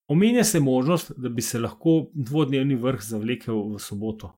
Omenja se možnost, da bi se lahko dvodnevni vrh zavlekel v soboto.